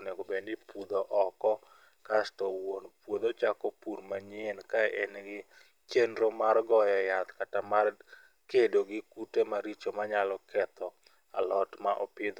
onego bed ni ipudho oko kasto wuon puodho chako pur manyien ka en gi chenro mag goye yath kata mar kedo gi kute maricho manyalo ketho alot ma opidho